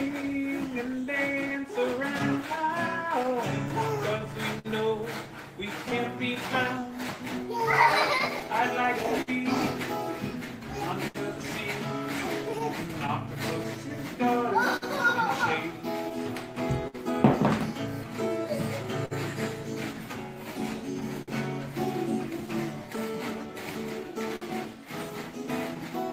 I'd like to be under the sea. An octopus is done in shade.